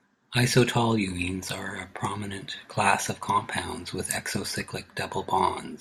Isotoluenes are a prominent class of compounds with exocyclic double bonds.